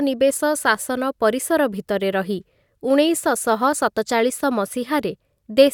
ଔପନିବେଶ ଶାସନ ପରିସର ଭିତରେ ରହି ଉଣେଇଶଶହ ସତଚାଳିଶ ମସିହାରେ